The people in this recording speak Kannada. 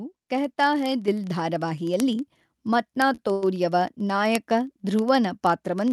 ಕೆಹ್ತಾ ಹೈ ದಿಲ್ ಧಾರಾವಾಹಿಯಲ್ಲಿ ಮತ್ನಾತೋರ್ಯವ ನಾಯಕ ಧ್ರುವನ ಪಾತ್ರವನ್ನು